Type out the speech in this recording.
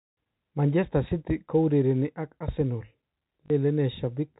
Manchester City kourereni ak Arsenal, lelene shabik.